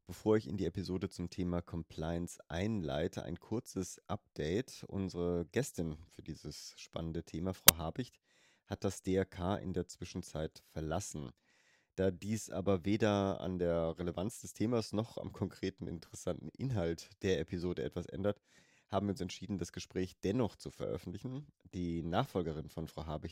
bevor ich in die Episode zum Thema Compliance einleite, ein kurzes Update. Unsere Gästin für dieses spannende Thema, Frau Habicht, hat das DRK in der Zwischenzeit verlassen. Da dies aber weder an der Relevanz des Themas noch am konkreten interessanten Inhalt der Episode etwas ändert, haben wir uns entschieden, das Gespräch dennoch zu veröffentlichen. Die Nachfolgerin von Frau Habicht